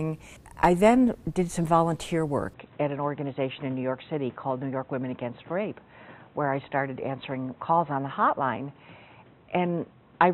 I then did some volunteer work at an organization in New York City called New York Women Against Rape, where I started answering calls on the hotline. And I